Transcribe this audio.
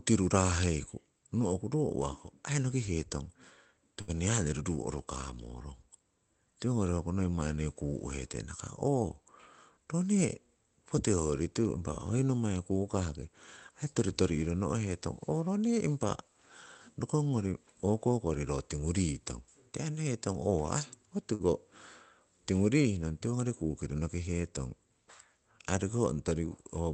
tiru raa'heiku no'ku ro uwako aii nohekitong, tiko aii nii onyori ruu oru kamorong. Tiwongori hoko noi manni kuu'hete nakah ooh ro nee poti onyori, impa oi nommaiki kukahki aii toritoriro no'hetong, ooh ro nee impa rokongori o'kokori ro tingu ritong. Tii aii nokihetong ooh tingu rihnong, tiwongori kukiro nokihetong aii roki ong